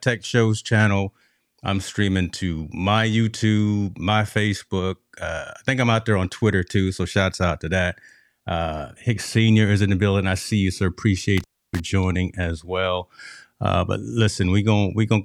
Tech Shows channel. I'm streaming to my YouTube, my Facebook. Uh, I think I'm out there on Twitter too, so shouts out to that. Uh, Hicks Senior is in the building. I see you, sir. Appreciate joining as well. Uh, but listen, we going to we gonna